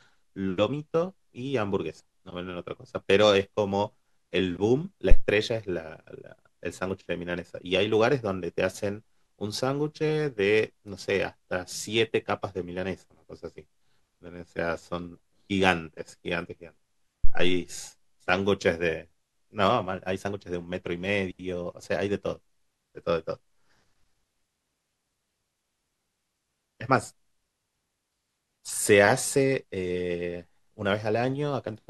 lomito y hamburguesa. No venden otra cosa. Pero es como el boom, la estrella es la, la- el sándwich de milanesa. Y hay lugares donde te hacen un sándwich de, no sé, hasta siete capas de milanesa, una cosa así. O sea, son gigantes, gigantes, gigantes. Hay sándwiches de... No, mal, hay sándwiches de un metro y medio, o sea, hay de todo, de todo, de todo. Es más, se hace eh, una vez al año, acá en